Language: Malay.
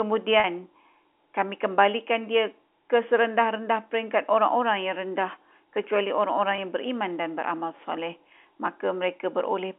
Kemudian, kami kembalikan dia ke serendah-rendah peringkat orang-orang yang rendah, kecuali orang-orang yang beriman dan beramal soleh. Maka mereka beroleh